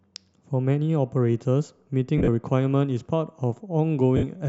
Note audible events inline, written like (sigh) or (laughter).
(noise) for many operators meeting the requirement is part of ongoing